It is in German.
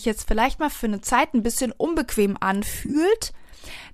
jetzt vielleicht mal für eine Zeit ein bisschen unbequem anfühlt,